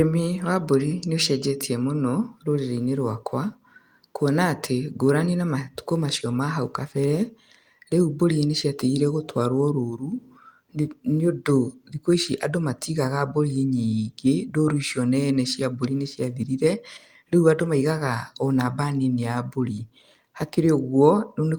Ũrĩmi wa mbũri nĩ ũcenjetie mũno rũrĩrĩ-inĩ rwakwa, kuona atĩ, ngũrani na matukũ macio ma hau kabere, rĩũ mbũri nĩciatigire gũtwarwo rũrũ, nĩ, nĩũndũ thikũ ici andũ matigaga mbũri nyingĩ, rũru icio nene cia mbũri nĩciathirire, rĩu andũ maigaga o namba nini ya mbũri. Hakĩrĩ ũguo rĩu nĩ